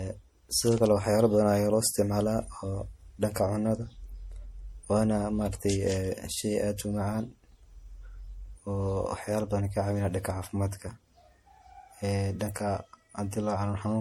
sidokale wax yala badan aya loo isticmaala oo dhanka cunada, wana ma aragte ee shey aad umacaan oo wax yaba badan oo kacaabinay dhanka caafimadka ee dhanka hadii ladhoho calol xanunka